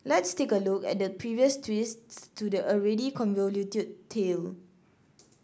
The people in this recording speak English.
let's take a look at the previous twists to the already convoluted tale